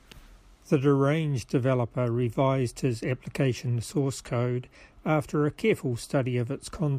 The deranged developer revised his application source code after a careful study of its